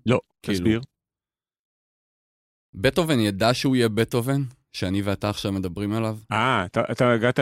לא, כאילו, תסביר. בטהובן ידע שהוא יהיה בטהובן? שאני ואתה עכשיו מדברים עליו. אה, אתה, אתה הגעת